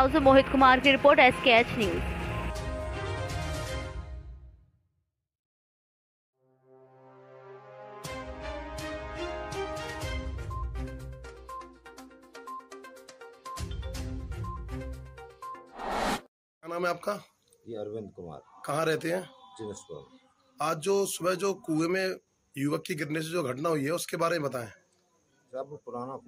से मोहित कुमार की report S news नाम है आपका ये अरविंद कुमार कहाँ रहते हैं जिनसपुर आज जो सुबह जो कुएं में युवक की गिरने से जो घटना हुई है उसके बारे में बताएं सब पुराना